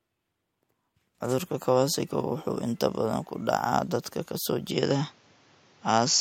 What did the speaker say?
Cudurka Kawasaki wuxuu inta badan ku dhacaa dadka ka soo jeeda Aasiya